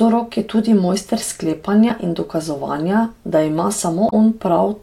Kozorog je tudi mojster sklepanja in dokazovanja, da ima samo on prav